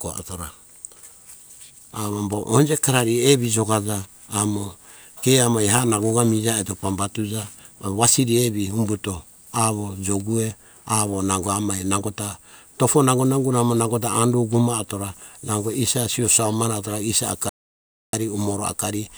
atora, avombo onje karari evi jokaja amo ke amo eha nangoka mija eto pambatuja wasiri evi humbuto awo jokue awo nango amai nangota tofo nangoha - nangota ando amo guma atora nango isa siosa mane atora isa akari akari umoro akari